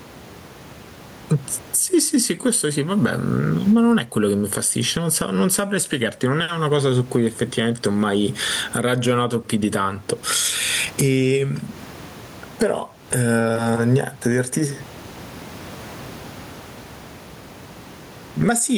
Sì, sì, sì, questo sì, vabbè, mm, ma non è quello che mi infastidisce, non, sa- non saprei spiegarti, non è una cosa su cui effettivamente ho mai ragionato più di tanto. E, però, eh, niente, dirti. Ma sì,